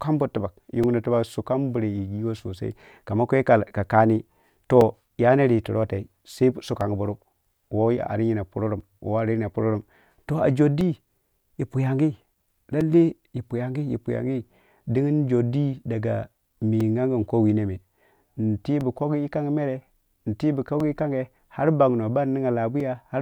buri tibbag yungne sukan buri yi kama kwi ka kani toh ya nerwoo tirwaltai sai sukan buru woo aryina purum woo aryina purum o a Jordi yi puiyangi allai yi puiyangi yi puiyangi dingin Jordi daga mii n'ange nko wineme ntibu kogu woo kange mere utibu kogu woo kange ar bannuwa ban ninga labuiya ar